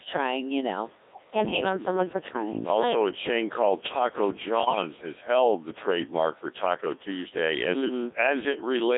trying, you know. Can't hate on someone for trying. Also, a chain called Taco John's has held the trademark for Taco Tuesday as mm. it as it relates